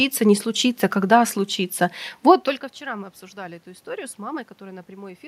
не случится, когда случится? Вот только вчера мы обсуждали эту историю с мамой, которая на прямой эфир